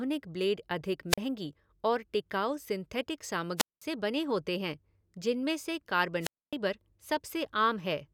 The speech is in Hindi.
आधुनिक ब्लेड अधिक महंगी और टिकाऊ सिंथेटिक सामग्री से बने होते हैं, जिनमें से कार्बन फ़ाइबर सबसे आम है।